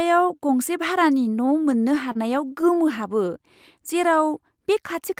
खालायाव गंसे भारानि न' मोन्नो हानायाव गोमोहाबो, जेराव बे खाथि